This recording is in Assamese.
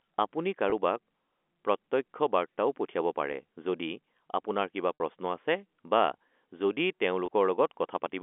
আপুনি কাৰোবাক প্ৰত্যক্ষ্য বাৰ্তাও পঠিয়াব পাৰে যদি আপোনাৰ কিবা প্ৰশ্ন আছে বা যদি তেওঁলোকৰ লগত কথা পাতিব